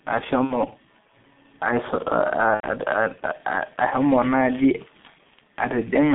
ashomo ahomo naji atijing'a,